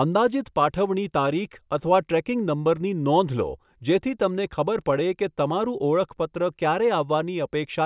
અંદાજિત પાઠવણી તારીખ અથવા ટ્રેકિંગ નંબરની નોંધ લો જેથી તમને ખબર પડે કે તમારું ઓળખપત્ર ક્યારે આવવાની અપેક્ષા